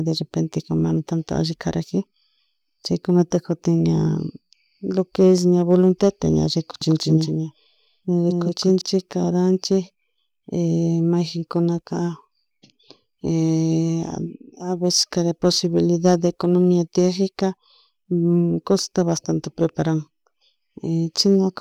derrepente mana tanto alli caraji chaykunta cuktin lo es ña voluntad kutin ña rikuchinchik ña ricuchinchik karancik, y mayjinkunaka a veceska de posibilidad economia tiajika cosasta bastante ña preparan china